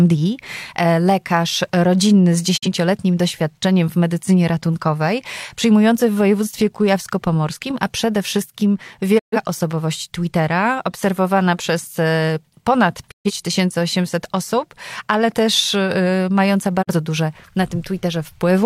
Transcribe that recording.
MD, e, lekarz rodzinny z dziesięcioletnim doświadczeniem w medycynie ratunkowej, przyjmujący w województwie kujawsko-pomorskim, a przede wszystkim wielka osobowość Twittera, obserwowana przez e, ponad 5800 osób, ale też mająca bardzo duże na tym Twitterze wpływu.